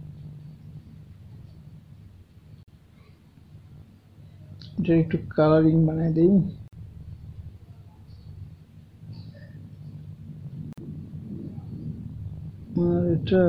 এটা একটু কালারিং বানাই দিই আর এটা